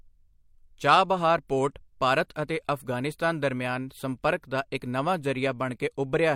Chabahar port Bharat ਅਤੇ ਅਫ਼ਗ਼ਾਨਿਸਤਾਨ ਦਰਮਿਆਨ ਸੰਪਰਕ ਦਾ ਇੱਕ ਨਵਾਂ ਜ਼ਰੀਆ ਬਣਕੇ ਉਭਰਿਆ